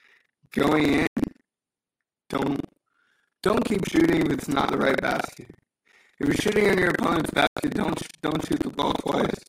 going in, don't don't keep shooting if it's not the right basket. If you're shooting on your opponent's basket, don't don't shoot the ball twice.